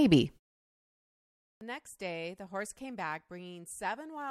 Maybe. next day, the horse came back bringing seven wild